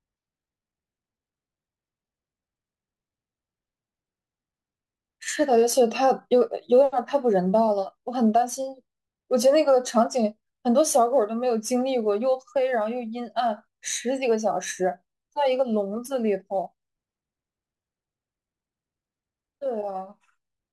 是的，而且太有有点儿太不人道了，我很担心。我觉得那个场景，很多小狗儿都没有经历过，又黑，然后又阴暗，十几个小时在一个笼子里头。对啊，